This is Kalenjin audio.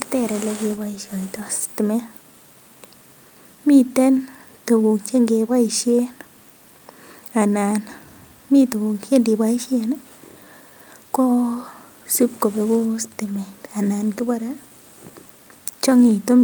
terter olekeboisioto sitimet, miten tukuk chekeboisien anan mi tukuk cheiniboisien ii ko sibkobegu sitimet anan kibore chong'itu